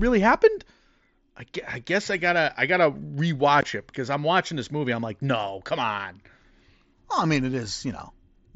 really happened. I guess I gotta I gotta rewatch it because I'm watching this movie. I'm like, no, come on. Well, I mean, it is you know,